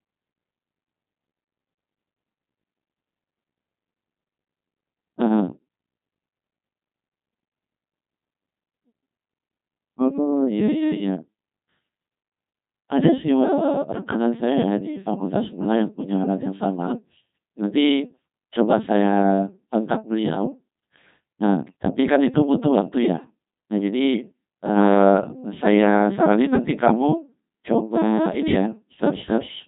Aha. Oh iya iya iya. Ada sih wa- rekanan saya ya di fakultas sebelah yang punya alat yang sama. Nanti coba saya kontak beliau. Nah, tapi kan itu butuh waktu ya. Nah, jadi eh, saya saranin nanti kamu coba ini ya, search search,